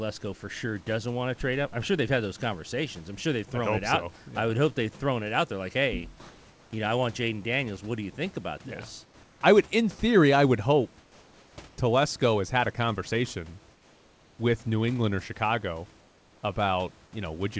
Telesco for sure doesn't want to trade up. I'm sure they've had those conversations. I'm sure they've thrown it out. So. Yeah. I would hope they've thrown it out there like, hey, you know, I want Jayden Daniels. What do you think about this? Yeah. I would, in theory, I would hope Telesco has had a conversation with New England or Chicago about, you know, would you